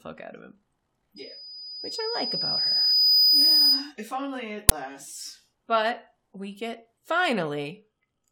fuck out of him. Yeah, which I like about her. Yeah, if only it lasts. But we get finally